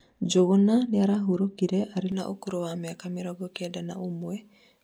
Njuguna nĩarahũrokire arĩ na ũkũrũ wa mĩaka mĩrongo Kenda na ũmwe